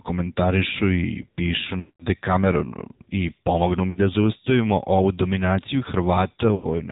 komentarišu i pišu Decameronu i pomognu mi da zaustavimo ovu dominaciju Hrvata u ovoj